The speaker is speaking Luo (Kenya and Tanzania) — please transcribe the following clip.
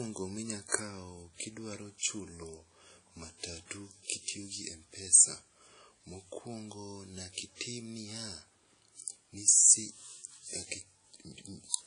mi unyakawo gi dwa chulo matatu ki itiyo gi mpesa .Mokuongo nyaka itim ni ya, nyaka ichud